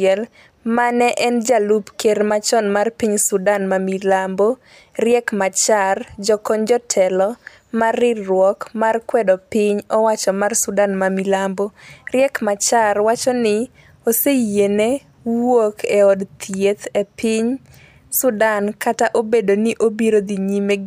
Mane en jalup ker machon mar piny Sudan ma milambo Riek Machar Jokony jotelo mar riwruok ma kwedo piny owacho mar Sudan ma milambo, Riek Machar, wacho ni oseyiene wuok e od thieth e piny Sudan kata obedo ni obiro dhi nyime